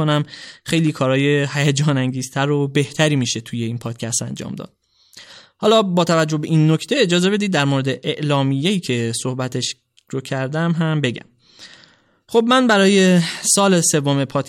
میکنم خیلی کارهای هیجان انگیزتر و بهتری میشه توی این پادکست انجام داد حالا با توجه به این نکته اجازه بدید در مورد اعلامیه‌ای که صحبتش رو کردم هم بگم خب من برای سال سوم